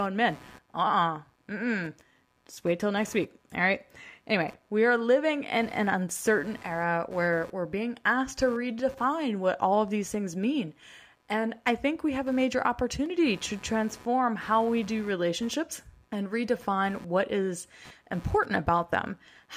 on men. Uh uh Mm-mm. Just wait till next week. All right. Anyway, we are living in an uncertain era where we're being asked to redefine what all of these things mean. And I think we have a major opportunity to transform how we do relationships and redefine what is important about them,